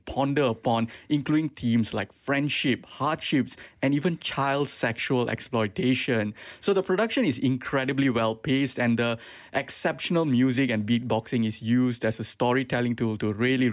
ponder upon, including themes like friendship, hardships, and even child sexual exploitation. So the production is incredibly well paced, and the exceptional music and beatboxing is used as a storytelling tool to really,